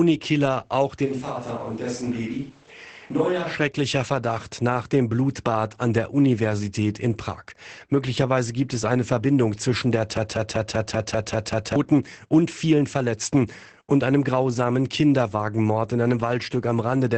Unikiller auch den Vater und dessen Baby? Neuer schrecklicher Verdacht nach dem Blutbad an der Universität in Prag. Möglicherweise gibt es eine Verbindung zwischen der Tat Toten und vielen Verletzten und einem grausamen Kinderwagenmord in einem Waldstück am Rande der